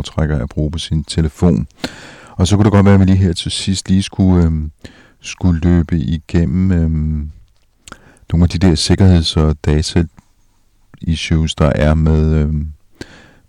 foretrækker at bruge på sin telefon. Og så kunne det godt være, at vi lige her til sidst lige skulle, øh, skulle løbe igennem øh, nogle af de der sikkerheds- og data-issues, der er med... Øh,